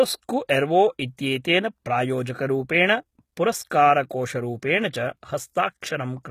Cuervo इत्येतेन प्रायोजकरूपेण पुरस्कारकोषरूपेण च हस्ताक्षरं